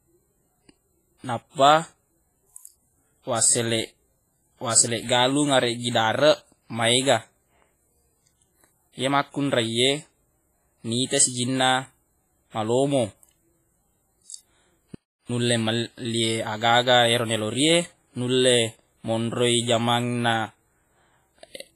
nappa wasseleq- wasseleq galung areggi dareq maega ye makkunreie nita sijinna malomo nulle melli agaga yero nelori e nulle monroi jamangna